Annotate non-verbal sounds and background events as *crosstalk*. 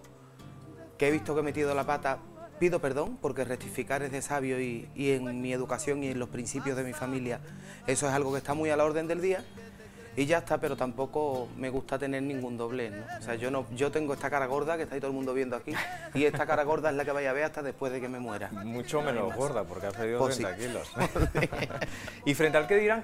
que he visto que he metido la pata, pido perdón, porque rectificar es de sabio y, y en mi educación y en los principios de mi familia, eso es algo que está muy a la orden del día y ya está, pero tampoco me gusta tener ningún doble, ¿no? O sea, yo, no, yo tengo esta cara gorda que está ahí todo el mundo viendo aquí y esta cara gorda es la que vaya a ver hasta después de que me muera. Mucho menos gorda porque has perdido 30 kilos. *laughs* Pues ¿Y frente al que dirán